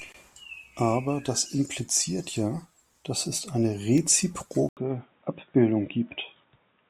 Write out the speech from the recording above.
Aber das impliziert ja, dass es eine reziproke Abbildung gibt.